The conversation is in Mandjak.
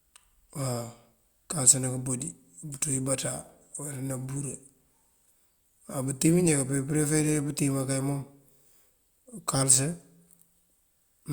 waw, unkalësa ná kadodí, katú ibaţa naburi. Bëtíim bínjee kampee përeferir pëtíima kay mom unkalësa ná